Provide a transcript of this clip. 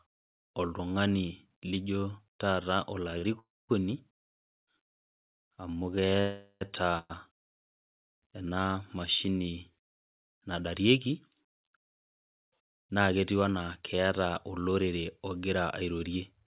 oltung'ani lijo taata olarikoni, amu keata ena mashini nadarieki, naake ketiu anaa keata olorere ogira airorie,